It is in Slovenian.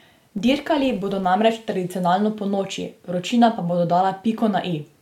Dirkali bodo namreč tradicionalno ponoči, vročina pa bo dodala piko na i.